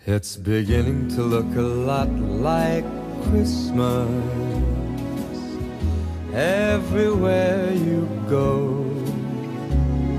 It's beginning to look a lot like Christmas everywhere you go.